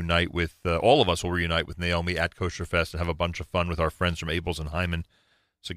reunite with uh, all of us. Will reunite with Naomi at Kosher Fest and have a bunch of fun with our friends from Abeles and Heymann. So